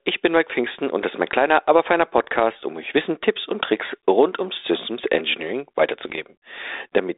Ich bin Mike Pfingsten und das ist mein kleiner, aber feiner Podcast, um euch Wissen, Tipps und Tricks rund um Systems Engineering weiterzugeben, damit